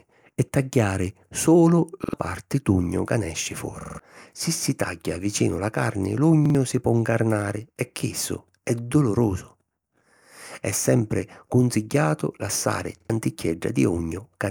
e tagghiari sulu la parti d'ugnu ca nesci fora. Si si tagghia vicinu la carni, l’ugnu si po ncarnari e chissu è dulurusu. È sempri cunsigghiatu lassari tanticchiedda di ugnu ca